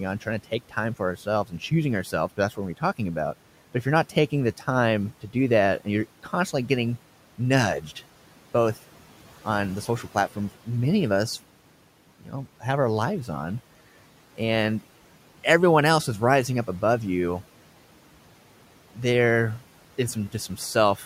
on, trying to take time for ourselves and choosing ourselves, but that's what we're talking about. But if you're not taking the time to do that and you're constantly getting nudged, both on the social platforms many of us, you know, have our lives on, and everyone else is rising up above you, there is some just some self